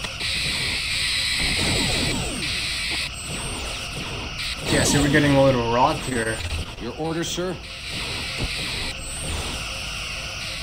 Yeah, so we're getting a little rocked here. Your orders, sir?